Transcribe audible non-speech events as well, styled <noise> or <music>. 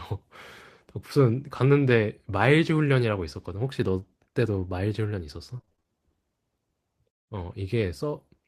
가서 <laughs> 무슨 갔는데 마일즈 훈련이라고 있었거든 혹시 너 때도 마일즈 훈련 있었어? 어 이게 서